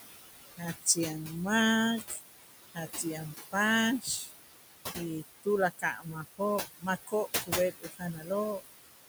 jach yan mak, jach yan pax y tulakal majoo'-makoo' kub'el ujanaloo'